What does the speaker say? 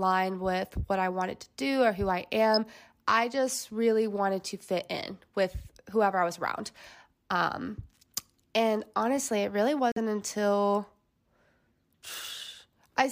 align with what I wanted to do or who I am, I just really wanted to fit in with whoever I was around. Um, and honestly, it really wasn't until I